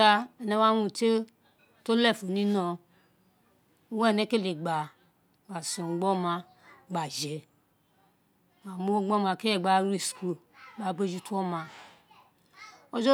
da, ene ri urun tie ti o lefun ninoron owe owun ene kele gba oma gba je gba ee urun gbe oma gba je gbo mu gbe oma keren gba re school, gba bejuto oma, ojo